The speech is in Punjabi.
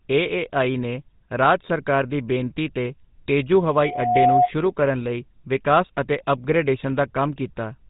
ਏਏਆਈ ਨੇ ਰਾਜ ਸਰਕਾਰ ਦੀ ਬੇਨਤੀ ਤੇ ਤੇਜੂ ਹਵਾਈ ਅੱਡੇ ਨੂੰ ਸ਼ੁਰੂ ਕਰਨ ਲਈ ਵਿਕਾਸ ਅਤੇ ਅਪਗ੍ਰੇਡਸ਼ਨ ਦਾ ਕੰਮ ਕੀਤਾ।